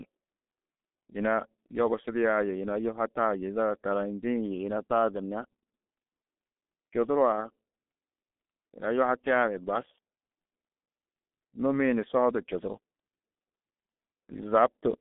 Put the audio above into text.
yina yogusidiã yê yina yuhatã yê zaga karayindĩ yê yina taa gunna čuduruã yina yuhatiã ni bas. Numi-ĩ ni soũ du čuduru, zabtu